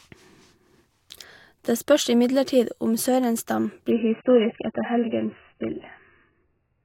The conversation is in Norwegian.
Det spørs imidlertid om Sörenstam blir historisk etter helgens spill.